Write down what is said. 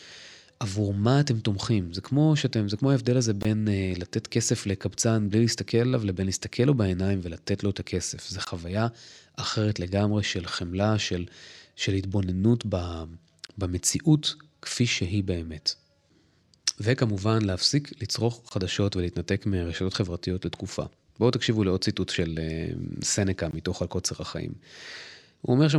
עבור מה אתם תומכים. זה כמו שאתם, זה כמו ההבדל הזה בין uh, לתת כסף לקבצן בלי להסתכל עליו, לבין להסתכל לו בעיניים ולתת לו את הכסף. זו חוויה אחרת לגמרי של חמלה, של, של התבוננות ב, במציאות כפי שהיא באמת. וכמובן, להפסיק לצרוך חדשות ולהתנתק מרשתות חברתיות לתקופה. בואו תקשיבו לעוד ציטוט של uh, סנקה מתוך על קוצר החיים. הוא אומר שם